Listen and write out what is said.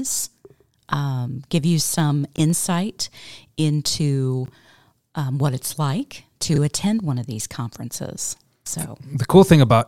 um, give you some insight into um, what it's like to attend one of these conferences. So the cool thing about